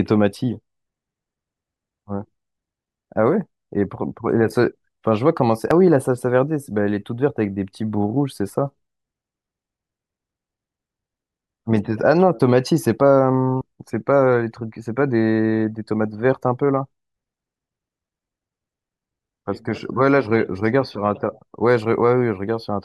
tomatilles? Ouais. Ah ouais? Et pour, pour- et la sa- enfin, je vois comment c'est. Ah oui, la salsa verde, c'est- bah, elle est toute verte avec des petits bouts rouges, c'est ça? Mais t'es- ah non, tomatilles, c'est pas, hum, c'est pas euh, les trucs, c'est pas des, des tomates vertes un peu là? Parce que je, ouais là, je, re- je regarde sur internet. Ouais, je, re- ouais, oui, je regarde sur